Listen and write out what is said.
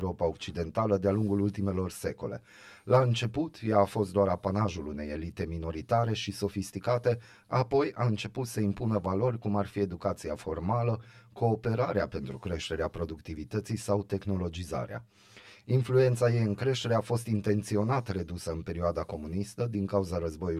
Europa Occidentală de-a lungul ultimelor secole. La început, ea a fost doar apanajul unei elite minoritare și sofisticate, apoi a început să impună valori cum ar fi educația formală, cooperarea pentru creșterea productivității sau tehnologizarea. Influența ei în creștere a fost intenționat redusă în perioada comunistă din cauza războiului